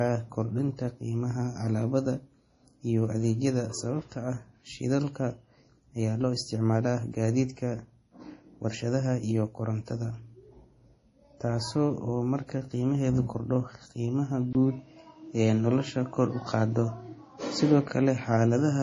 kordhinta qiimaha alaabada iyo adeegyada, sababtoo ah shidaalka ayaa loo isticmaalaa gaadiidka, warshadaha iyo korontada, taas oo marka qiimaheedu kordho qiimaha guud ee nolosha kor u qaada. Sidoo kale, xaaladaha